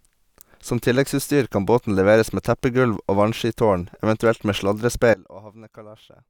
Som tilleggsutstyr kan båten leveres med teppegulv og vannskitårn, eventuelt med sladrespeil og havnekalesje.